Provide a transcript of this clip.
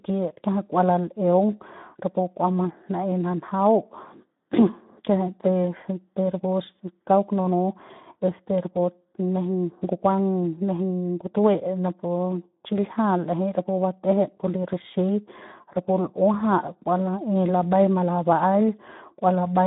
xikit kiajai kua lal'eung rapu kua manaei nanjau kiajai de rapu kaung nunu es de rapu nejeiñ ngukuang nejeiñ ngutue napu chiljia l'jei rapu batjep pu li rixiñ rapu ljua'a kua laei lambai malaba'al kua lambai